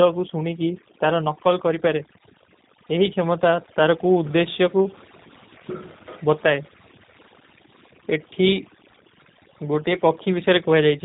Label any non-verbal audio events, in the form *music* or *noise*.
କୋ ସୁନୀ କୀ ତାରେ ନକଲ କରୀ ପାରେ। ଯହୀ ଖେମତା ତାରେ କୋ ଉଦ୍ଧେଶ୍ଯା କୋ *hesitation* ବତତା ହୈ। ଏଠୀ ଗୋଟେ ପକ୍ଖୀ ଵିଶର କୋଯ ଜାଯେଚୀ